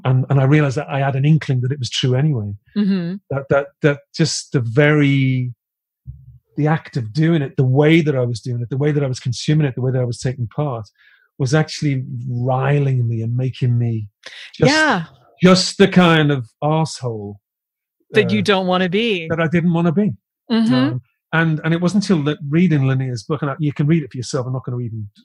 and, and I realized that I had an inkling that it was true anyway. Mm-hmm. That that that just the very the act of doing it, the way that I was doing it, the way that I was consuming it, the way that I was taking part, was actually riling me and making me just, yeah just the kind of asshole that uh, you don't want to be that I didn't want to be. Mm-hmm. Um, and and it wasn't until reading Lanier's book, and I, you can read it for yourself. I'm not going to even,